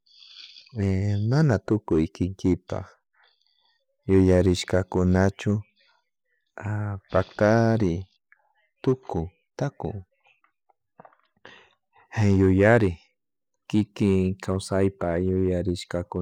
mana tukuy kikinpak yuyarishkakunachu paktari tukuy taku yuyari kikin kawaypay yuyarishkakunata